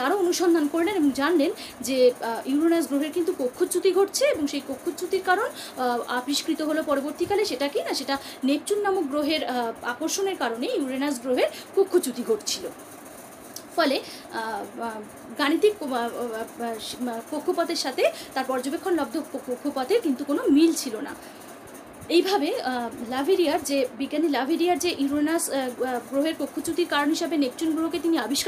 আরও অনুসন্ধান করলেন এবং জানলেন যে ইউরোনাস গ্রহের কিন্তু কক্ষচ্যুতি ঘটছে এবং সেই কক্ষচ্যুতির কারণ আবিষ্কৃত হলো পরবর্তীকালে সেটা কি না সেটা নেপচুন নামক গ্রহের আকর্ষণের কারণে ইউরেনাস গ্রহের কক্ষচ্যুতি ঘটছিল ফলে গাণিতিক কক্ষপথের সাথে তার পর্যবেক্ষণ লব্ধ কক্ষপথের কিন্তু কোনো মিল ছিল না এইভাবে লাভেরিয়ার যে বিজ্ঞানী লাভেরিয়ার যে ইউরোনাস গ্রহের কক্ষচ্যুতির কারণ হিসাবে নেপচুন গ্রহকে তিনি আবিষ্কার